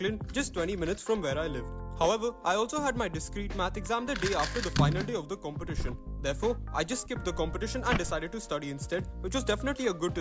Auckland, just 20 minutes from where I lived. However, I also had my discrete math exam the day after the final day of the competition, Therefore, I just skipped the competition and decided to study instead, which was definitely a good